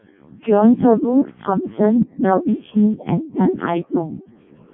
John Turnbull Thomson Mavis Hee and Tan I Tong